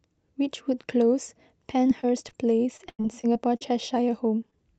Ridgewood Close Penshurst Place and Singapore Cheshire Home